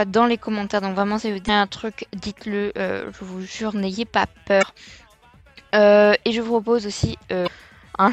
dans les commentaires, donc vraiment si vous un truc, dites-le, euh, je vous jure, n'ayez pas peur. et je vous propose aussi un